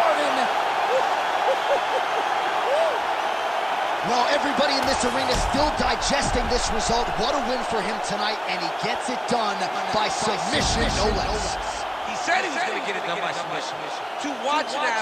still digesting this result. What a win for him tonight, and he gets it done by submission, no less. He said he was going to get it done by submission. To watch an